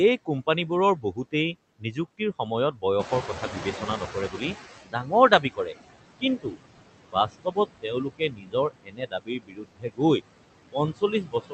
এই কোম্পানীবোৰৰ বহুতেই নিযুক্তিৰ সময়ত বয়সৰ কথা বিবেচনা নকৰে বুলি ডাঙৰ দাবী কৰে কিন্তু বাস্তৱত তেওঁলোকে নিজৰ এনে দাবীৰ বিৰুদ্ধে গৈ ৪৫ বছৰৰ